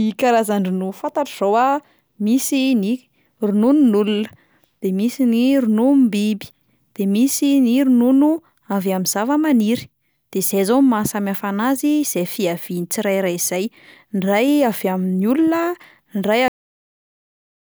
karazan-dronono fantatro izao a: misy ny rononon'olona, de misy ny rononom-biby, de misy ny ronono avy amin'ny zava-maniry, de izay izao no mahasamihafa anazy zay fiaviany tsirairay izay, ny iray avy amin'ny olona, ny iray